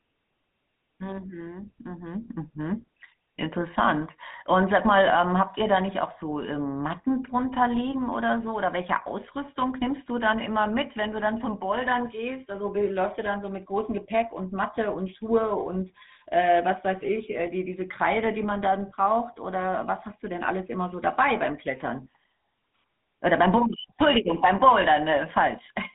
Mhm. Mhm. mhm. Interessant. Und sag mal, ähm, habt ihr da nicht auch so ähm, Matten drunter liegen oder so? Oder welche Ausrüstung nimmst du dann immer mit, wenn du dann zum Bouldern gehst? Also be- läufst du dann so mit großem Gepäck und Matte und Schuhe und äh, was weiß ich, äh, die, diese Kreide, die man dann braucht? Oder was hast du denn alles immer so dabei beim Klettern? Oder beim Bouldern? Entschuldigung, beim Bouldern, ne, falsch.